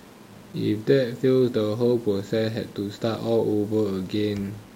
if that failed the whole process had to start all over again